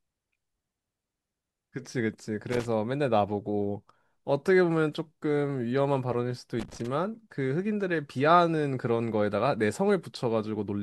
그치 그치. 그래서 맨날 나보고 어떻게 보면 조금 위험한 발언일 수도 있지만 그 흑인들을 비하하는 그런 거에다가 내 성을 붙여가지고